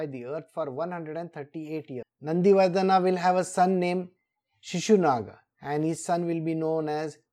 the earth for 138 years. Nandivardhana will have a son named Shishunaga and his son will be known as